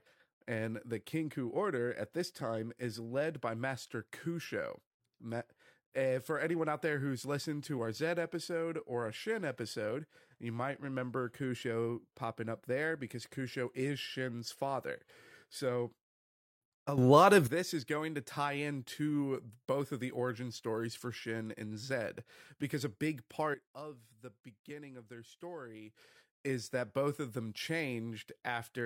And the Kinkou Order at this time is led by Master Kusho. Ma- uh, for anyone out there who's listened to our Zed episode or our Shen episode, you might remember Kusho popping up there because Kusho is Shen's father. So a lot of this is going to tie into both of the origin stories for Shen and Zed because a big part of the beginning of their story is that both of them changed after